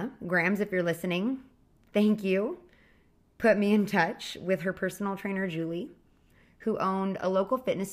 Grams, if you're listening, thank you, put me in touch with her personal trainer, Julie, who owned a local fitness